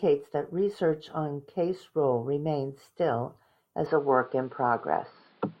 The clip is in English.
that research on case role remains still as a 'work in progress.'